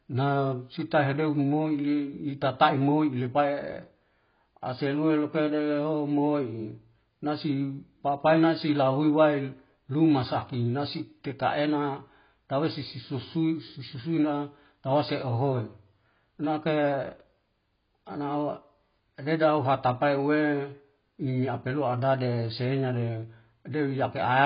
na sita hedeu moili itatai moi lebai aselui lukede omohoi, nasi papai nasila hoi uwail luma saki nasi tita ena tawesi sisi susui na awase ohoi, nake anao deda ohatapai uwe ipelua adade senyade dewi ake